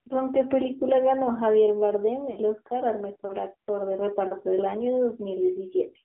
¿Con qué película ganó Javier Bardem el Oscar al mejor actor de reparto del año 2017?